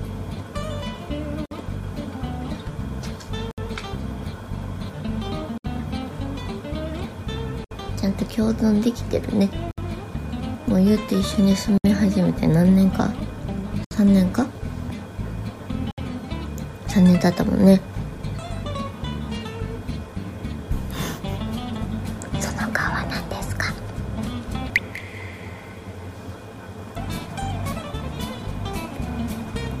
ちゃんと共存できてるねもうゆと一緒に住み始めて何年か3年か3年経ったもんね その顔は何ですか